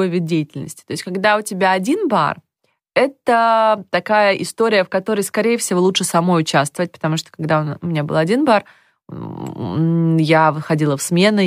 вид деятельности. То есть, когда у тебя один бар, это такая история, в которой, скорее всего, лучше самой участвовать, потому что когда у меня был один бар, я выходила в смены,